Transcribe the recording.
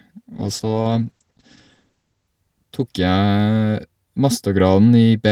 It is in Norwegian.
Og så tok jeg mastergraden i